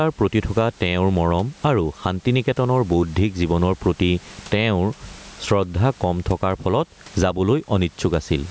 প্ৰতি থকা তেওঁৰ মৰম আৰু শান্তিনিকেতনৰ বৌদ্ধিক জীৱনৰ প্ৰতি তেওঁৰ শ্ৰদ্ধা কম থকাৰ ফলত যাবলৈ অনিচ্ছুক আছিল।